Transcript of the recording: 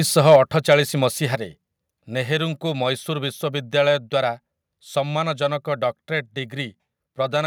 ଉଣେଇଶଶହଅଠଚାଳିଶି ମସିହାରେ, ନେହେରୁଙ୍କୁ ମୈଶୂର ବିଶ୍ୱବିଦ୍ୟାଳୟ ଦ୍ୱାରା ସମ୍ମାନଜନକ ଡକ୍ଟରେଟ୍ ଡିଗ୍ରୀ ପ୍ରଦାନ